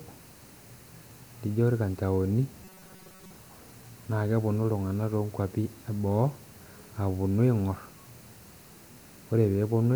nijo rkanjaoni na keponu ltunganak leboo aponu aingoro na eneponu